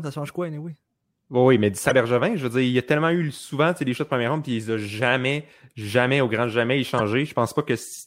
ça change quoi, anyway? oui, mais dis ça Bergevin, je veux dire, il y a tellement eu souvent des choix de première ronde, puis il jamais, jamais, au grand jamais échangé. Je pense pas que,